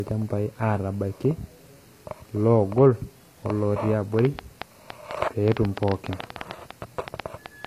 lolchambai atabaiki loogol olotii abori petum pookin